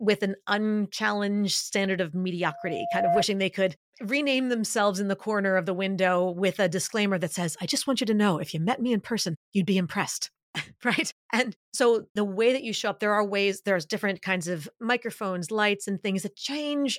with an unchallenged standard of mediocrity, kind of wishing they could rename themselves in the corner of the window with a disclaimer that says, I just want you to know if you met me in person, you'd be impressed. right. And so the way that you show up, there are ways, there's different kinds of microphones, lights, and things that change